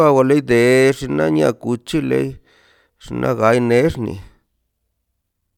xchoaba leideex na nia kuche le xnaga neexni.